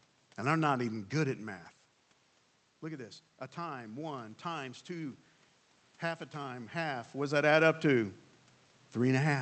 And I'm not even good at math. Look at this a time, one, times two, half a time, half. What does that add up to? Three and a